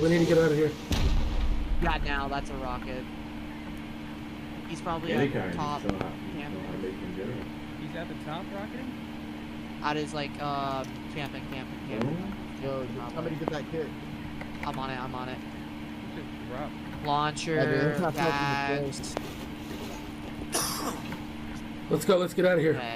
we need to get out of here. Yeah, now, that's a rocket. He's probably at the top. So happy, so He's at the top rocket? At his, like, uh camping, camping, camping. Yo, somebody get that kid. I'm on it, I'm on it. Launcher, bags... Let's go. Let's get out of here. Okay.